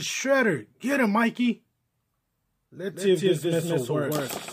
Shredder. Get him, Mikey. Let's see if this missile works.